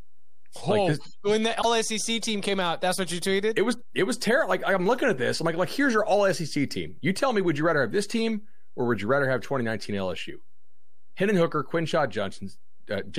Oh, like this, when the All SEC team came out, that's what you tweeted. It was it was terrible. Like I'm looking at this, I'm like, like here's your All SEC team. You tell me, would you rather have this team or would you rather have 2019 LSU? Hendon Hooker, Quinshad Johnson, uh,